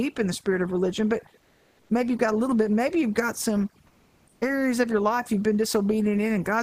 deep in the spirit of religion, but maybe you've got a little bit. Maybe you've got some areas of your life you've been disobedient in and God's